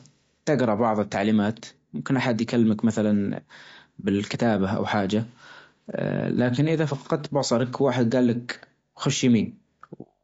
تجرا بعظ التعليمات ممكن احد يكلمك مثلا بالكتابة او حاجة لكن اذا فقدت بصرك واحد جال لك خش يمين